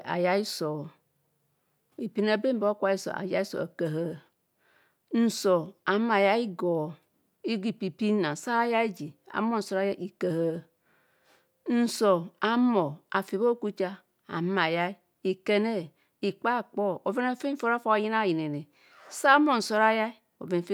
ayai hiso ihepine ba bho okubha hiso ayei hiso kaha nsor ahumo, ayei igor igor ipa ipin nang sa ayei ji ahumo nsor ayae sikaha. No ahumo afi bha okucha ahuma ayai ikene ikpa kpo, bhoven afen fa bhora fa bhoyinene ayine sa humor nsor ayai bhoven fe